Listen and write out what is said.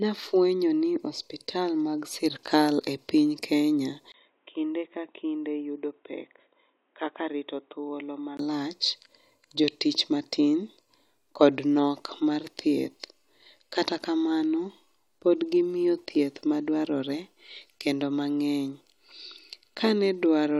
Nafwenyo ni ospital mag sirkal e piny Kenya, kinde ka kinde yudo pek. Kaka rito thuolo malach, jotich matin, kod nok mar thieth. Kata kamano, pod gimiyo thieth madwarore kendo mang'eny. Kane dwarore